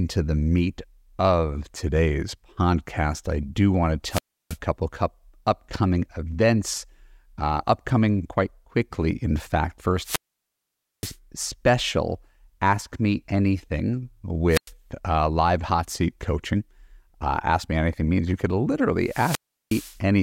into the meat of today's podcast, I do want to couple cup upcoming events, uh, upcoming quite quickly. In fact, first special Ask Me Anything with uh, live hot seat coaching uh, ask me anything means you could literally